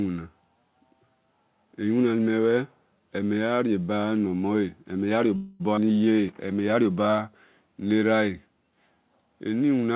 wina, iwina ni mhelue, ole mhe yarieba niye le, ole mheyari eba ni emhen ole mheya rieba ni emhen le eni